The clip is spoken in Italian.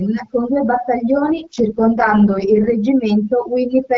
con due battaglioni circondando il Reggimento "Winnipeg